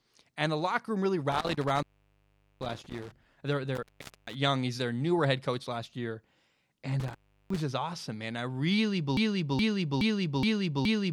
And the locker room really rallied They're, they're young, he's their newer head coach last year. And just awesome, man. I really believe